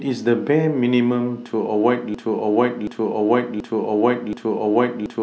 is the bare minimum to avoid